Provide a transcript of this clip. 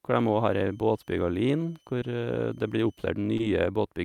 Hvor dem óg har ei båtbyggerlinje, hvor det blir opplært nye båtbyggere.